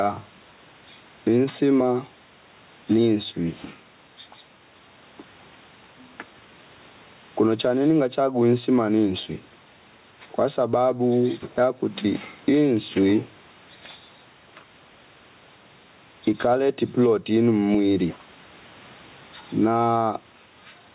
insima niinswi kuno chaneni ngachegue insima ninswi kwasababu yakuti iinswi ikaleti ploti mwili na